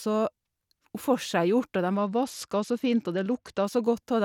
så forseggjort og dem var vaska så fint og det lukta så godt tå